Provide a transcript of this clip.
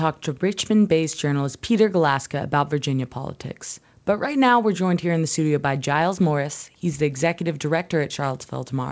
talk to Richmond based journalist Peter Galuszka about Virginia politics. But right now, we're joined here in the studio by Giles Morris. He's the executive director at Charlottesville Tomorrow.